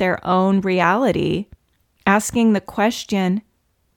their own reality, asking the question